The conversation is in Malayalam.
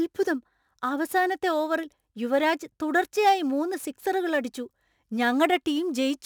അത്ഭുതം! അവസാനത്തെ ഓവറിൽ യുവരാജ് തുടർച്ചയായി മൂന്ന് സിക്സറുകൾ അടിച്ചു, ഞങ്ങടെ ടീം ജയിച്ചു.